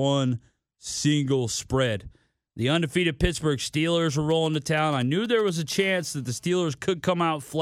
one single spread. The undefeated Pittsburgh Steelers were rolling to town. I knew there was a chance that the Steelers could come out